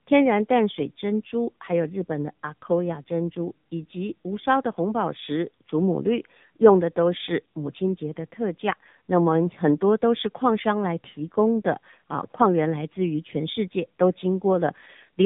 天然淡水珍珠，还有日本的阿科亚珍珠，以及无烧的红宝石、祖母绿，用的都是母亲节的特价。那么很多都是矿商来提供的啊，矿源来自于全世界，都经过了黎